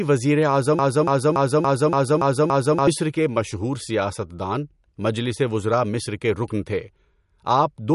وزیر اعظم مصر کے مشہور سیاستدان، مجلس وزراء مصر کے رکن تھے۔ آپ دو